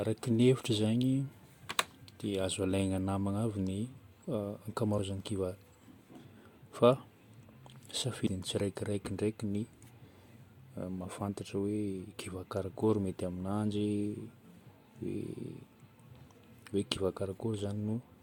Araka ny hevitro zagny, dia azo alaigna namagna avy ny ankamarozan'ny kiva. Fa safidin'ny tsiraikiraiky ndraiky ny mahafantatra hoe kiva karakory mety aminanjy, hoe kiva karakory zagny no